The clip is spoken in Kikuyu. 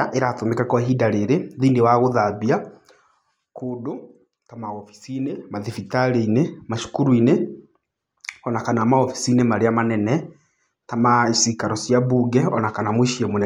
ĩratũmĩka kwa ihinda rĩrĩ thĩiniĩ wa gũthambia kũndũ ta mawobici-inĩ, mathibitarĩ-inĩ, macukuru-inĩ ona kana mawobici-inĩ marĩa manene ta ma cikaro cia mbunge ona kana mũciĩ mũnene